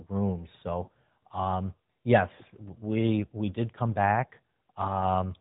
rooms. So um, yes, we we did come back. Um,